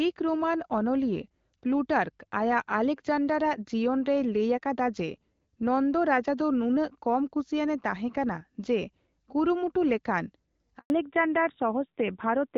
Greco Roman ᱚᱱᱚᱞᱤᱭᱟᱹ Plutarch ᱟᱭᱟᱜ 'ᱟᱞᱮᱠᱡᱟᱱᱰᱟᱨᱟᱜ ᱡᱤᱭᱚᱱ' ᱨᱮᱭ ᱞᱟᱹᱭ ᱟᱠᱟᱫᱟ ᱡᱮ, ᱱᱚᱱᱫᱚ ᱨᱟᱡᱟᱫᱚ ᱱᱩᱱᱟᱹᱜ ᱠᱚᱢ ᱠᱩᱥᱤᱭᱟᱱᱮ ᱛᱟᱦᱮᱸᱠᱟᱱᱟ ᱡᱮ ᱠᱩᱨᱩᱢᱩᱴᱩ ᱞᱮᱠᱷᱟᱱ ᱟᱞᱮᱠᱡᱟᱱᱰᱟᱨ ᱥᱚᱦᱚᱡ ᱛᱮ ᱵᱷᱟᱨᱚᱛ